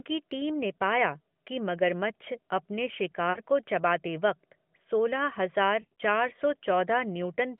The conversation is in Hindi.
उनकी टीम ने पाया, कि मगरमच्छ अपने शिकार को चबाते वक़्त, सोलह हज़ार चार सौ चौदह न्यूटन